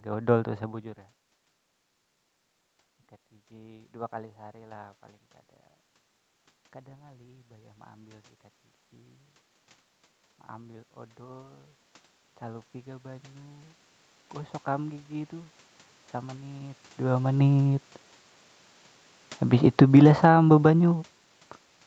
odol tu sebujurnya sikat gigi dua kali sehari lah paling kada kada ngalih baya maambil sikat gigi maambil odol calupi ke banyu gosok am gigi tuh semenit dua menit habis itu bilas am bebanyu